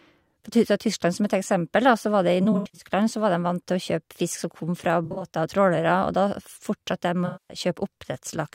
For ty ta Tyskland som et eksempel, da, så var det i Nord-Tyskland så var dem vant til å kjøpe fisk som kom fra båter og trålere, og da f fortsatte dem kjøpe oppdrettslaks.